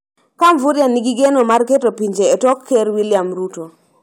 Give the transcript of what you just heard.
ka Mvurya nigi geno mar keto pinje e tok Ker William Ruto.